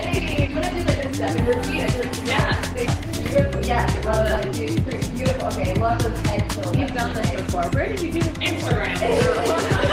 You've done this before. Where did you do this? Instagram.